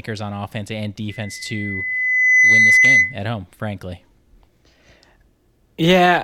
on offense and defense to win this game at home, frankly. Yeah,